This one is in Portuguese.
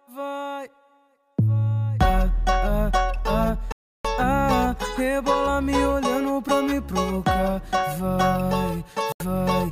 vai, vai. Ah, ah, ah, ah, ah. rebola me olhando pra me provocar. Vai, vai,